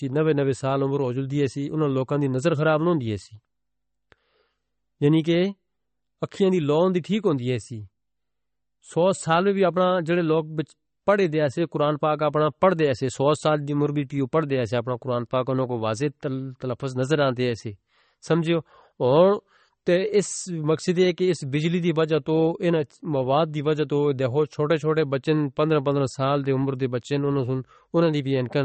سی، نوے نوے سال عمر ہو جلی دی ہے سی، انہاں لوگوں دی نظر خراب نہیں دی ہے سی۔ یعنی کہ اکھیان دی لاون دی ٹھیک ہوندی ہے سی۔ سو سال میں بھی اپنا جڑے لوگ پڑھے دی ہیں سے، قرآن پاک اپنا پڑھے دی ہیں سے، سو سال دی عمر بھی پیو پڑھے دی ہیں سے، اپنا قرآن پاک انہوں کو واضح تلہفظ نظر آندے ہیں سے۔ سمجھو، اور اس مقصد ہے کہ اس بجلی دی وجہ تو، اینہ مواد دی وجہ تو، چھوٹے چھوٹے بچیں، پندرہ پندرہ سال دے عمر دے بچیں، انہوں نے بھی